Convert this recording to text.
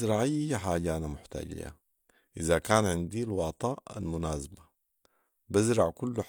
ازرع اي حاجه انا محتاج ليها اذا كان عندي الواطه المناسبه بزرع كل